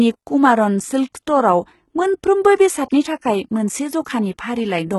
Kumaran silk स्ट'रआव मोनफ्रोमबो बेसादनि थाखाय मोनसे जखानि फारिलाइ